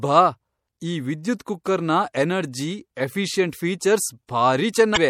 ಅಬ್ಬಾ! ಈ ವಿದ್ಯುತ್ ಕುಕ್ಕರ್ನ ಎನರ್ಜಿ, ಎಫಿಷಿಯಂಟ್ ಫೀಚರ್ಸ್ ಭಾರೀ ಚೆನ್ನಾಗಿವೆ!